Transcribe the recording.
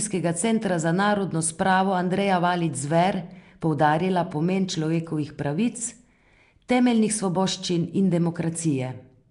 centra za narodno spravo Andreja Valič Zver poudarila pomen človekovih pravic, temeljnih svoboščin in demokracije.